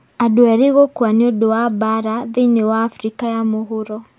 Andũ erĩ gũkua nĩ ũndũ wa mbaara thĩinĩ wa Afrika ya Mũhuro